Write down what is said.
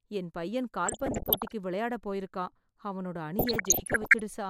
என் பையன் கால்பந்து போட்டிக்கு விளையாட போயிருக்கான்... அவனோட அணியை ஜெயிக்க வெச்சுடு